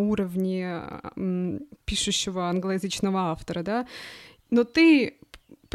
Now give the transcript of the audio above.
уровне пишущего англоязычного автора, да? Но ты